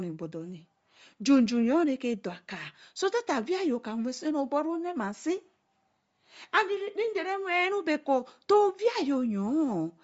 bodori junju yon re ke daka so dat awia ka wanso ro boro ne ma nse re don wen baa ko too owia yo yon